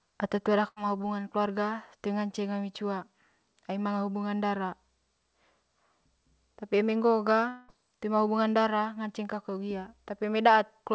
ata tu'a daku manga hubungan lekuarag toe ngaceng ami cua manga hubungan dara tapi eme ngo'o ga toe ma hubungan dara nggacng kaku agu hia tapi ga eme da'at